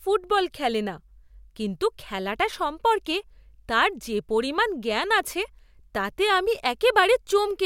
football খেলে না কিন্তু খেলাটা সম্পর্কে তার যে পরিমাণ জ্ঞান আছে তাতে আমি একেবারে চমকে